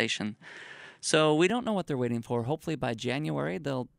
deflation. So we don't know what they're waiting for. Hopefully by January they'll